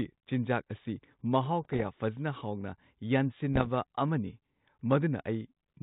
ꯆꯤꯟꯖꯥꯛ ꯑꯁꯤ ꯃꯍꯥꯎ ꯀꯌꯥ ꯐꯖꯅ ꯍꯥꯎꯅ ꯌꯥꯟꯁꯤꯟꯅꯕ ꯑꯃꯅꯤ ꯃꯗꯨꯅ ꯑꯩ